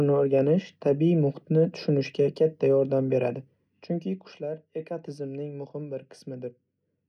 turini o‘rganish tabiiy muhitni tushunishga katta yordam beradi, chunki qushlar ekotizimning muhim bir qismidir.